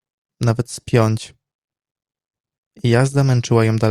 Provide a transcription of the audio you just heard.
nawet spiąć, i jazda męczyła ją daleko